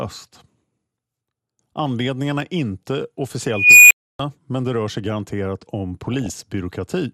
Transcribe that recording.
Anledningarna är inte officiellt men det rör sig garanterat om polisbyråkrati.